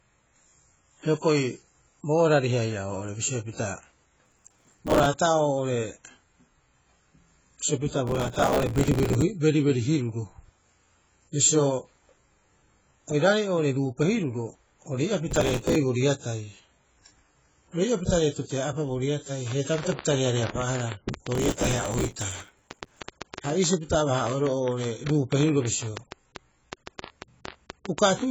Hioko'i bo orari haia oo'ore bisio pita bo raata'oo oo'ore, bisio pita bo raata'oo oo'ore beruberu, beriberi hiruro. Bisio oiraarei oo'ore ruupe hiruro ori ii'aa pita reetoiiu bo riatai. Ori ii'aa pita reetotea'aapa bo riatai heetaapita pita reareapaa'aahara bo riatai haia oitaa. Ha iisio pita aba- haa'oeroo oo'ore ruupe hiruro bisio, uka atu'io